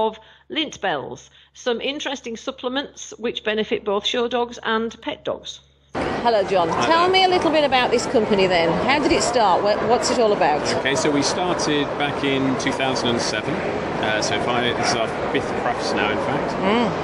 of Lintbells, some interesting supplements which benefit both show dogs and pet dogs. Hello, John. Hi Tell there. me a little bit about this company then. How did it start? What's it all about? Okay, so we started back in 2007. Uh, so I, this is our fifth Crufts now, in fact. Mm.